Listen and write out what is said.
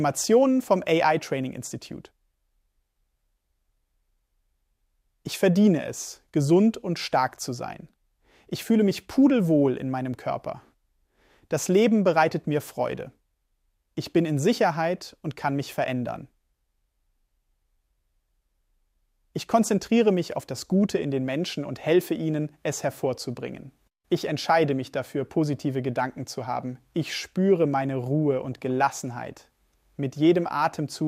Affirmationen vom AI Training Institute. Ich verdiene es, gesund und stark zu sein. Ich fühle mich pudelwohl in meinem Körper. Das Leben bereitet mir Freude. Ich bin in Sicherheit und kann mich verändern. Ich konzentriere mich auf das Gute in den Menschen und helfe ihnen, es hervorzubringen. Ich entscheide mich dafür, positive Gedanken zu haben. Ich spüre meine Ruhe und Gelassenheit. Mit jedem Atemzug